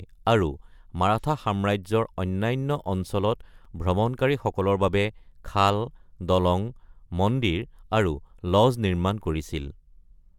আৰু মাৰাঠা সাম্ৰাজ্যৰ অন্যান্য অঞ্চলত ভ্ৰমণকাৰীসকলৰ বাবে খাল, দলং, মন্দিৰ আৰু লজ নিৰ্মাণ কৰিছিল।